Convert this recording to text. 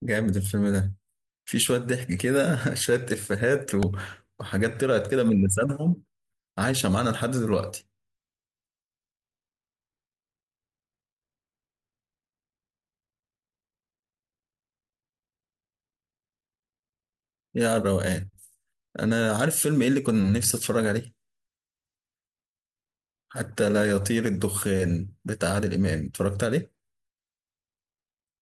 جامد الفيلم ده في شويه ضحك كده شويه افيهات و... وحاجات طلعت كده من لسانهم عايشه معانا لحد دلوقتي يا الروقان انا عارف فيلم ايه اللي كنت نفسي اتفرج عليه؟ حتى لا يطير الدخان بتاع عادل امام اتفرجت عليه؟